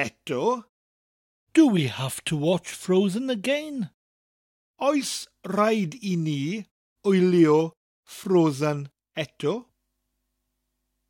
eto? Do we have to watch Frozen again? Oes rhaid i ni oilio Frozen eto?